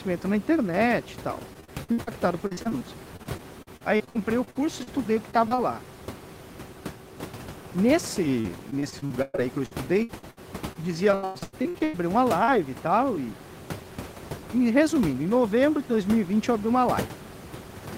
na internet e tal. Fui impactado por esse anúncio. Aí comprei o curso, estudei o que estava lá. Nesse nesse lugar aí que eu estudei, dizia lá, você tem que abrir uma live e tal e e resumindo, em novembro de 2020 eu abri uma live. Abri